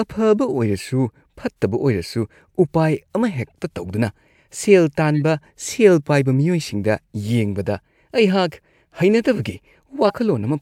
ꯑꯐꯕ ꯑꯣꯏꯔꯁꯨ ꯐꯠꯇꯕ ꯑꯣꯏꯔꯁꯨ ꯎꯄꯥꯏ ꯑꯃꯍꯦꯛꯇ ꯇꯧꯗꯨꯅ ꯁꯦꯜ ꯇꯥꯟꯕ ꯁꯦꯜ ꯄꯥꯏꯕ ꯃꯤꯑꯣꯏꯁꯤꯡꯗ ꯌꯦꯡꯕꯗ, ꯑꯩꯍꯥꯛ ꯍꯩꯅꯗꯕꯒꯤ ꯋꯥꯈꯜꯂꯣꯟ ꯑꯃ